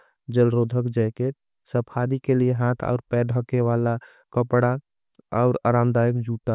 जल्रोधख। Jacket safari के लिए हाथ और पैड़ धखेवाला। कपड़ा और अरामदायक